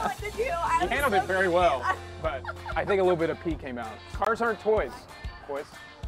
what to do. I handled so it very well, but I think a little bit of pee came out. Cars aren't toys, boys.